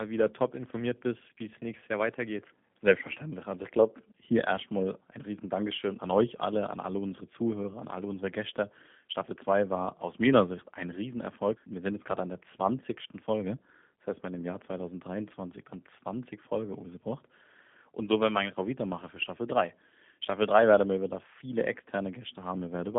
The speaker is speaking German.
wieder top informiert bist, wie es nächstes Jahr weitergeht. Selbstverständlich. Also ich glaube, hier erstmal ein riesen Dankeschön an euch alle, an alle unsere Zuhörer, an alle unsere Gäste. Staffel 2 war aus meiner Sicht ein Riesenerfolg. Wir sind jetzt gerade an der 20. Folge. Das heißt, man im Jahr 2023 dann 20 Folge rausgebracht. Und so werden wir eigentlich auch wieder machen für Staffel 3. Staffel 3 werden wir wieder viele externe Gäste haben. Wir werden über